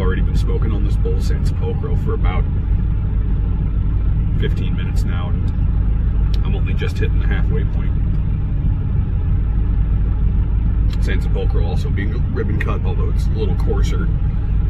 already been smoking on this bull Sansepolcro for about 15 minutes now. And I'm only just hitting the halfway point. Sansepolcro also being ribbon cut, although it's a little coarser.